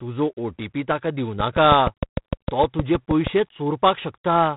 तुजो ओ.टी.पी. ताका दिवनाका . तो तुजें पयशें चोरपाक शकता.